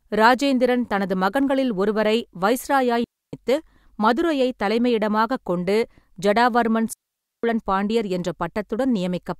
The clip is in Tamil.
இராஜேந்திரன் தனது மகன்களில் ஒருவரை வைசிராய் நியமித்து, மதுரையைத் தலைமையிடமாகக் கொண்டு ஜடாவர்மன் சோழன் பாண்டியர் என்ற பட்டத்துடன்